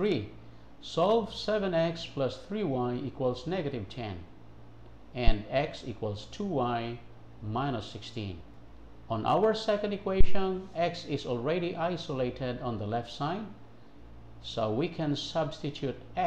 3. Solve 7x plus 3y equals negative 10 and x equals 2y minus 16. On our second equation, x is already isolated on the left side, so we can substitute